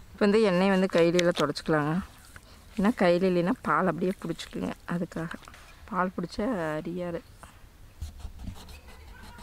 இப்போ வந்து எண்ணெய் வந்து கையிலெல்லாம் தொடச்சிக்கலாங்க ஏன்னா கையில் இல்லைன்னா பால் அப்படியே பிடிச்சிக்குங்க அதுக்காக பால் பிடிச்ச அறியாது